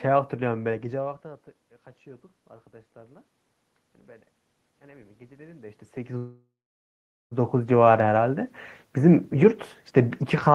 şey hatırlıyorum böyle gece vakti hatı- kaçıyorduk arkadaşlarla. Yani böyle yani ne bileyim gece dedin de işte sekiz dokuz civarı herhalde. Bizim yurt işte iki